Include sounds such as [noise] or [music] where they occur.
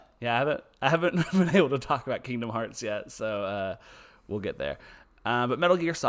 Yeah, I haven't I haven't [laughs] been able to talk about Kingdom Hearts yet, so uh, we'll get there. Uh, but Metal Gear